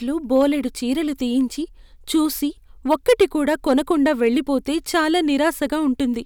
బోలెడు చీరలు తీయించి, చూసి, ఒక్కటి కూడా కొనకుండా వెళ్ళిపోతే చాలా నిరాశగా ఉంటుంది.